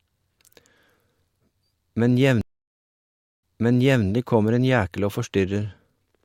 Men jevnlig kommer en jækel og forstyrrer.